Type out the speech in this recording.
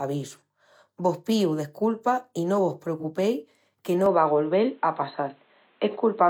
avisu. Vos píu desculpas i no vos precupeis que no va a golvel a passal. Es culpa